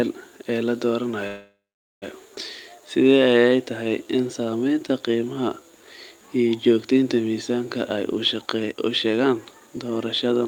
ee la dooranayo? Sidee ayay tahay in saamaynta qiimaha iyo joogteynta miisaanka ay u sheegaan doorashadan?